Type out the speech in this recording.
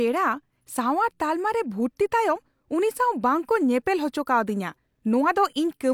ᱯᱮᱲᱟ ᱥᱟᱶᱟᱨ ᱛᱟᱞᱢᱟ ᱨᱮ ᱵᱷᱩᱨᱛᱤ ᱛᱟᱭᱚᱢ ᱩᱱᱤ ᱥᱟᱶ ᱵᱟᱝᱠᱚ ᱧᱮᱯᱮᱞ ᱚᱪᱚ ᱠᱟᱣᱫᱤᱧᱟᱹ ᱾ ᱱᱚᱣᱟ ᱫᱚ ᱤᱧ